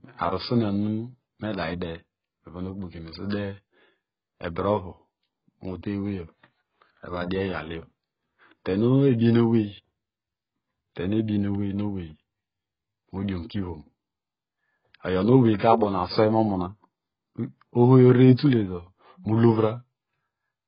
arusinio nunu meda idem evonu okpoki mesude ebre ovu moteweyo mevadieyalio tenu ebienu owey tenuebienewey nu owey modiomke ivom oyonu owey kabonuaswey nu mumona ohoyo oreretuleso mu lovra